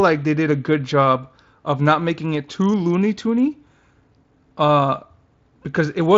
like they did a good job of not making it too Looney Tuny, uh, because it was